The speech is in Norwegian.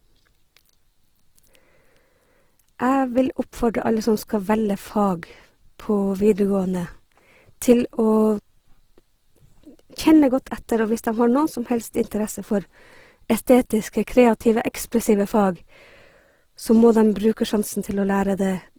Jeg vil oppfordre alle som skal velge fag på videregående til å kjenne godt etter, og hvis dem har noen som helst interesse for estetiske, kreative, ekspressive fag, så må dem bruke sjansen til å lære det